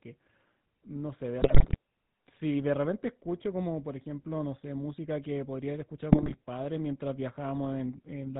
porque no sé, de repente, si de repente escucho como, por ejemplo, no sé, música que podría haber escuchado con mis padres mientras viajábamos en, en la